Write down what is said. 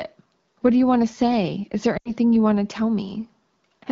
it? What do you want to say? Is there anything you want to tell me?